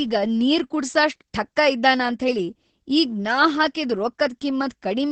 ನೀರ್‌ ಕುಡಸಷ್ಟ್ ಠಕ್ಕ ಇದ್ದಾನ ಅಂತ್ಹೇಳಿ‌ ಈಗ್ ನಾ ಹಾಕಿದ್‌ ರೊಕ್ಕದ್‌ ಕಿಮ್ಮತ್‌